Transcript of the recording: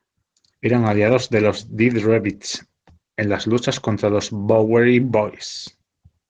Eran aliados de los Dead Rabbits en las luchas contra los Bowery Boys.